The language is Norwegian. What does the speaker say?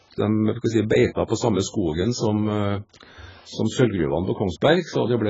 dem, du kan si, beita på samme skogen som som sølvgruvene på Kongsberg, så det ble